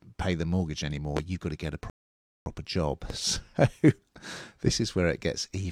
pay the mortgage anymore. You've got to get a proper job. So this is where it gets even